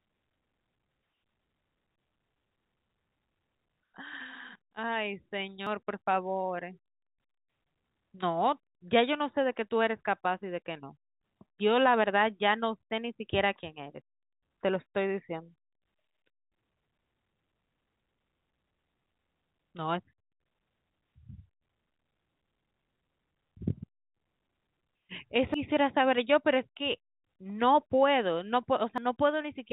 Ay, señor, por favor. No, ya yo no sé de qué tú eres capaz y de qué no. Yo la verdad ya no sé ni siquiera quién eres. Te lo estoy diciendo. No, Eso quisiera saber yo, pero es que no puedo, no puedo, o sea, no puedo ni siquiera